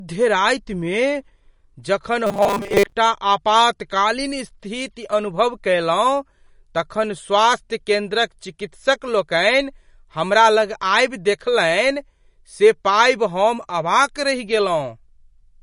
मध्य रातिमे जखन हम एकटा आपातकालीन स्थिति अनुभव कयलहुँ तखन स्वास्थ्य केन्द्रक चिकित्सक लोकनि हमरा लग आबि देखलनि, से पाबि हम अवाक रहि गेलहुँ।